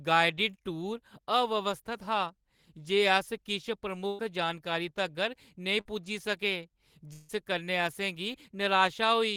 Guided tour अव्यवस्थत हा, ते अस किश प्रमुख जानकारी तगर नेईं पुज्जी सके कन्नै असें गी नराशा होई।